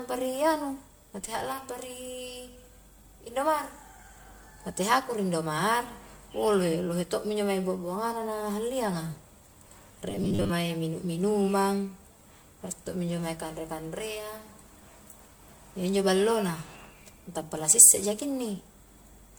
ri anu, na teha lampa ri indomart, na tehaku ri indomart lohe-lohe, to mi injo mange bua-buanganna na hallianga, riemo injo mae minu-minumang, rieto minjo mae kanre-kanreang, injo ballona, tappa la sisse jaki inni,